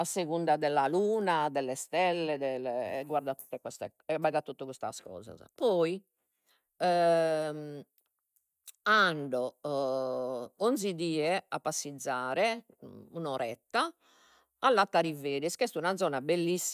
segunda della luna delle stelle delle e guarda tutte queste e abbaidat totu custas cosas, poi ando 'onzi die a passizare un'oretta a Lattariferis, chi est una zona bellissima